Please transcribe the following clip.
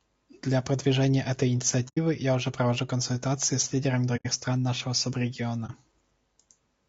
Для продвижения этой инициативы я уже провожу консультации с лидерами других стран нашего субрегиона.